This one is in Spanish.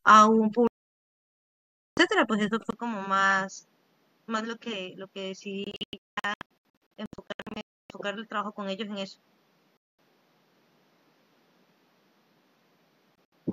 a un público etcétera. Pues eso fue como más, más lo que, lo que decidí ya enfocarme, enfocar el trabajo con ellos en eso.